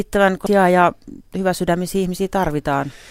riittävän, iloisia ja sydämisiä ihmisiä tarvitaan.